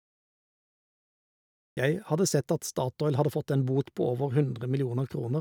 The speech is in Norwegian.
Jeg hadde sett at statoil hadde fått en bot på over 100 millioner kroner.